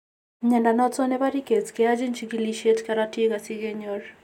Mnyondo noton nebo Rickets keyachin chikilisiet karatik asige nyor